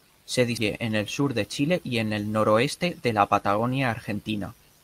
Se distribuye en el sur de Chile y el noroeste de la Patagonia argentina.